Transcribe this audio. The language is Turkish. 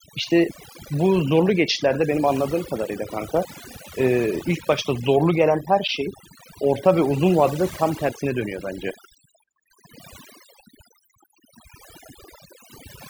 İşte bu zorlu geçişlerde benim anladığım kadarıyla kanka e, ilk başta zorlu gelen her şey orta ve uzun vadede tam tersine dönüyor bence.